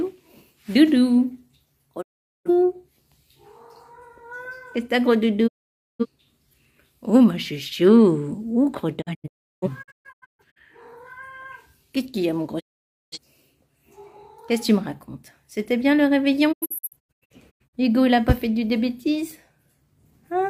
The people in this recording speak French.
Doudou Gros doudou Qu'est-ce que t'as, gros doudou Oh, ma chouchou Oh, gros dindon Qu'est-ce qu'il y a, mon gros Qu'est-ce que tu me racontes C'était bien le réveillon Hugo, il n'a pas fait du des Hein